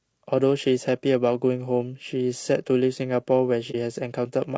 although she is happy about going home she is sad to leave Singapore where she has encountered